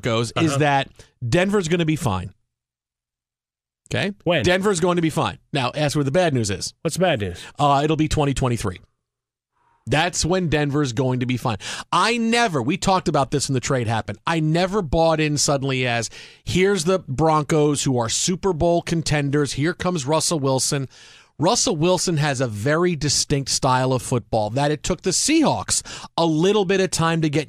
Broncos uh-huh. is that Denver's going to be fine. Okay. When? Denver's going to be fine. Now, ask where the bad news is. What's the bad news? Uh, it'll be 2023. That's when Denver's going to be fine. I never, we talked about this when the trade happened. I never bought in suddenly as here's the Broncos who are Super Bowl contenders. Here comes Russell Wilson. Russell Wilson has a very distinct style of football that it took the Seahawks a little bit of time to get